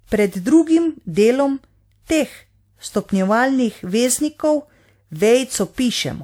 Pred drugim delom teh stopnjevalnih veznikov vejico pišemo.